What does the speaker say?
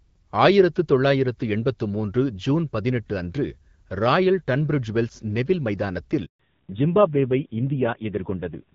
ஆயிரத்து தொள்ளாயிரத்து எண்பத்து மூன்று ஜூன் பதினெட்டு அன்று ராயல் டன்பிரிஜ் வெல்ஸ், நெவில் மைதானத்தில் ஜிம்பாப்வேவை இந்தியா எதிர்கொண்டது.